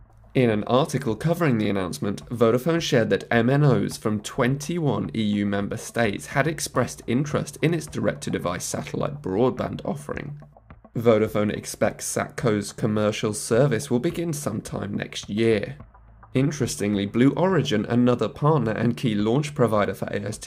In an article covering the announcement, Vodafone shared that MNOs from 21 EU member states had expressed interest in its direct to device satellite broadband offering. Vodafone expects Satco's commercial service will begin sometime next year. Interestingly, Blue Origin, another partner and key launch provider for AST